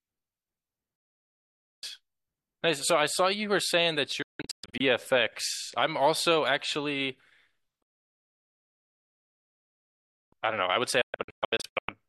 Nice, nice. So I saw you were saying that you're into VFX. I'm also actually I don't know. I would say I'm a novice, but I'm